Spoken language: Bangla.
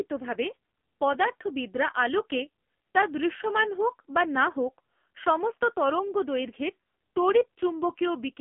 বিস্তারিতভাবে, পদার্থবিদরা আলোকে, তা দৃশ্যমান হোক বা না হোক, সমস্ত তরঙ্গদৈর্ঘ্যের তড়িৎ চুম্বকীয়